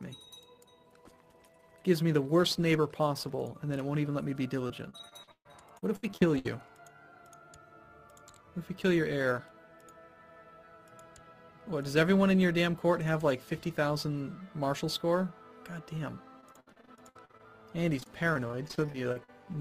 me. Gives me the worst neighbor possible, and then it won't even let me be diligent. What if we kill you? What if we kill your heir? What, does everyone in your damn court have like 50,000 martial score? God damn. And he's paranoid, so it'd be like